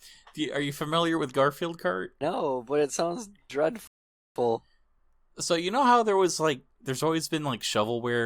you? Are you familiar with Garfield Kart? No, but it sounds dreadful. So you know how there was like, there's always been like shovelware